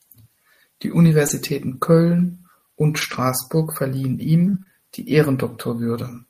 Die Universitäten Köln und Straßburg verliehen ihm die Ehrendoktorwürde.